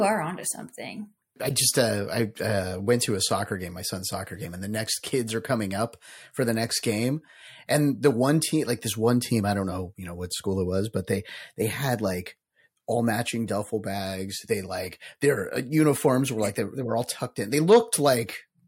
are onto something. I just uh, I uh, went to a soccer game, my son's soccer game, and the next kids are coming up for the next game, and the one team, like this one team, I don't know, you know what school it was, but they they had like all matching duffel bags. They like their uh, uniforms were like they, they were all tucked in. They looked like